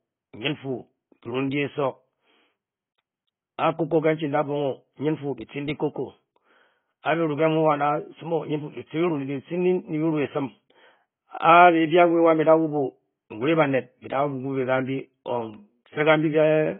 nyed inpo pullen ke sur ah cocoa nda bonk myed fu lati mde cocoa npuwa le opu mko osowor obuu pkahi asama mbu le